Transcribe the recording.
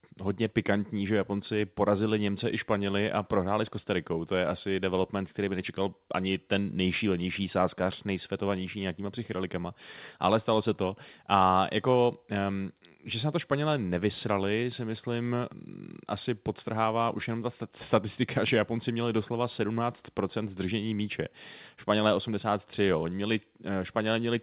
hodně pikantní, že Japonci porazili Němce i Španěly a prohráli s Kostarikou. To je asi development, který by nečekal ani ten nejšílenější sázkař, nejsvetovanější nějakýma psychedelikama. Ale stalo se to. A jako, um, že se na to Španělé nevysrali, si myslím, asi podtrhává už jenom ta statistika, že Japonci měli doslova 17% držení míče. Španělé 83, jo. Oni měli, eh, Španělé měli